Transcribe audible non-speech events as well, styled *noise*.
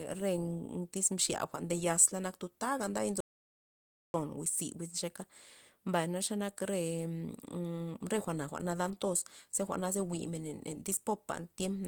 re tyz mxya nde yazla nak taga nday nzo xon o tzi wiz ncheka mbay xe nak re *hesitation* re jwa'na na dan toz ze jwa'na ze jwi'men len tyz popa tiemp